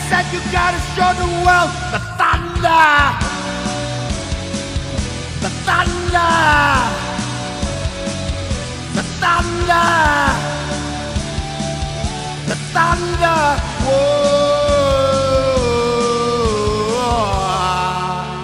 said you gotta show the world the